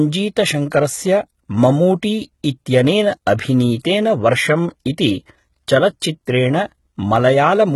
रञ्जीतशङ्करस्य ममूटी इत्यनेन अभिनीतेन वर्षम् इति चलच्चित्रेण मलयालमूवी